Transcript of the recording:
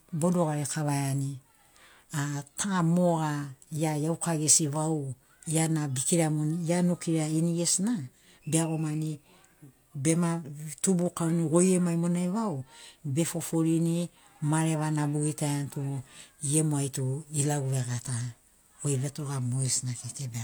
bodogari kavaiani a ta moga gia iauka gesi vau iana bekiramuni ia nokira inigesina beagomani bema tubu kauni goi gemu ai monai vau befoforini marevana bogitaiani tu gemu ai tu ilau vegata goi vetogamu mogesina kekei